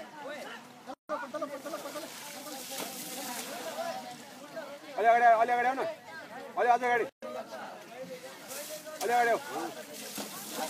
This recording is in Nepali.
अलि अगाडि अलि अगाडि आऊ न अलि अझ अगाडि अलि अगाडि आऊ